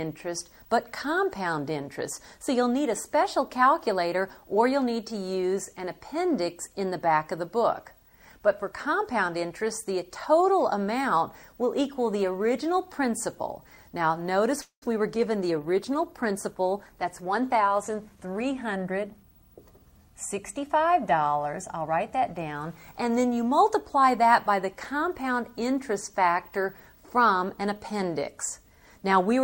interest, but compound interest. So you'll need a special calculator or you'll need to use an appendix in the back of the book. But for compound interest, the total amount will equal the original principal. Now, notice we were given the original principal, that's 1,300 $65, I'll write that down, and then you multiply that by the compound interest factor from an appendix. Now we were